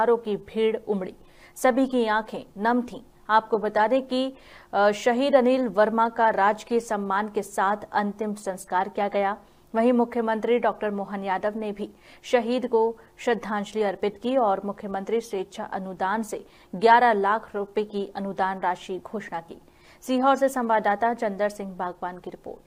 की भीड़ उमड़ी सभी की आंखें नम थीं आपको बता दें कि शहीद अनिल वर्मा का राजकीय सम्मान के साथ अंतिम संस्कार किया गया वहीं मुख्यमंत्री डॉक्टर मोहन यादव ने भी शहीद को श्रद्धांजलि अर्पित की और मुख्यमंत्री स्वेच्छा अनुदान से 11 लाख रुपए की अनुदान राशि घोषणा की सीहोर से संवाददाता चंदर सिंह बागवान की रिपोर्ट